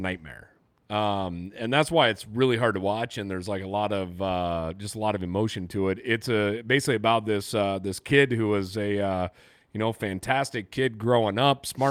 nightmare, um, and that's why it's really hard to watch. And there's like a lot of uh, just a lot of emotion to it. It's a, uh, basically about this uh, this kid who was a uh, you know fantastic kid growing up, smart